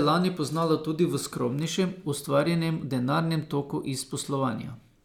lani poznalo tudi v skromnejšem ustvarjenem denarnem toku iz poslovanja.